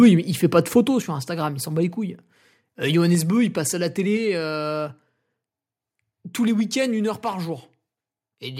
il, fait pas de photos sur Instagram, il s'en bat les couilles. Johannes euh, il passe à la télé euh, tous les week-ends, une heure par jour. Et les